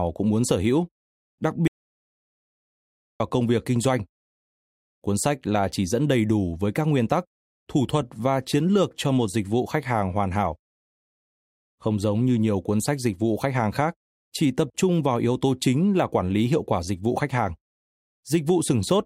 cũng muốn sở hữu, đặc biệt vào công việc kinh doanh. Cuốn sách là chỉ dẫn đầy đủ với các nguyên tắc, thủ thuật và chiến lược cho một dịch vụ khách hàng hoàn hảo. Không giống như nhiều cuốn sách dịch vụ khách hàng khác, chỉ tập trung vào yếu tố chính là quản lý hiệu quả dịch vụ khách hàng dịch vụ sửng sốt,